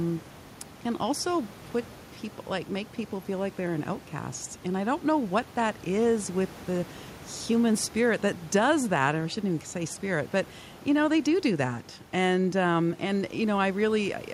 can also put people like make people feel like they're an outcast. And I don't know what that is with the human spirit that does that. Or I shouldn't even say spirit, but you know they do do that. And um, and you know I really